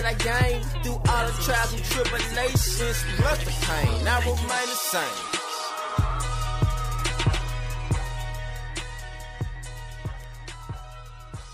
I gained. Through all the trials and tribulations, plus the pain, I remain the same.